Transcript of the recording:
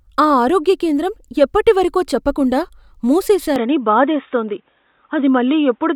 ఆ ఆరోగ్య కేంద్రం ఎప్పటివరకో చెప్పకుండా మూసేసారని బాధేస్తోంది, అది మళ్లీ ఎప్పుడు